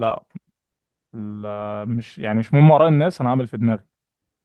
لا لا مش يعني مش مهم اراء الناس انا هعمل في دماغي